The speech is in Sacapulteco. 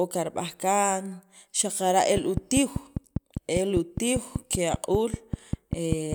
kirb'aj kaan. Xaqara' li utiiw, el utiiw ke'aq'uul he